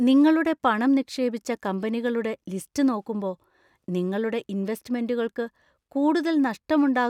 നിങ്ങളുടെ പണം നിക്ഷേപിച്ച കമ്പനികളുടെ ലിസ്റ്റ് നോക്കുമ്പോ , നിങ്ങളുടെ ഇൻവെസ്റ്റ്മെൻ്റുകൾക്ക് കൂടുതൽ നഷ്ടം